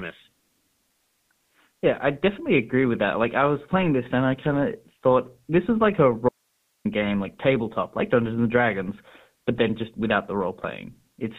premise. Yeah, I definitely agree with that. Like I was playing this and I kind of thought this is like a role-playing game, like tabletop, like Dungeons and Dragons, but then just without the role-playing. It's